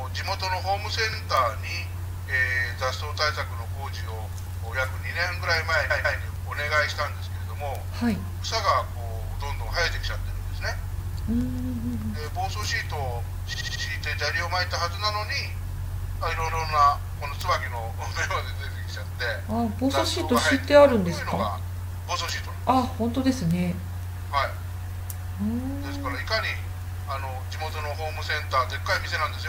の地元のホームセンターに、えー、雑草対策の工事を約2年ぐらい前にお願いしたんですけれども、はい、草がこうどんどん生えてきちゃってるんですね。え防草シートを敷いて砂利を巻いたはずなのにあいろんなこの椿の芽 まで出てきちゃってあ防草シート敷いてあるんですか防草シートあ本当ですねはいですからいかにあの地元のホームセンターでっかい店なんです